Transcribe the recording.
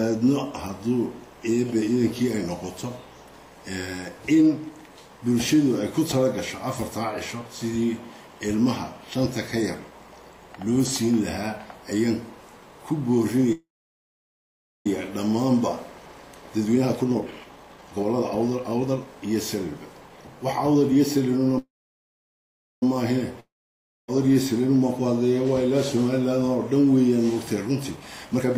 badbaadno hadduu eeba idankii ay noqoto eh, in bulshadu ay ku tala gasho afartaa cisho sidii ilmaha shanta ka yar loo siin lahaa ayaan ku boorinayaa dhammaanba dadweynaha ku nool gobollada awdal iyo salilba wax awdal iyo saliluna maahine afqaabadariyo saliinunbaan ku hadlaya waa ilaa somalilan oo dhan weeyaan moogtahay runtii markaa